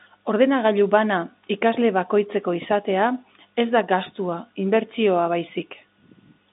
Ordenagailu bana ikasle bakoitzeko izatea ez da gastua, inbertsioa baizik.